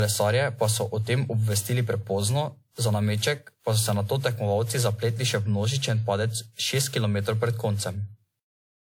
Kolesarje pa so o tem obvestili prepozno, za nameček pa so se nato tekmovalci zapletli še v množičen padec šest kilometrov pred koncem ...